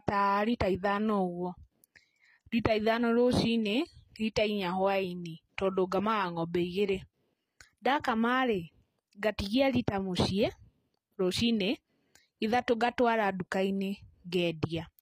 ta rita ithano ũguo, rita ithano rũcinĩ rita inya hwa-inĩ, tondũ ngamaga ng'ombe igĩri. Ndakama-rĩ, ngatigia rita muciĩ rũcinĩ ithatũ ngatũara nduka-inĩ ngendia.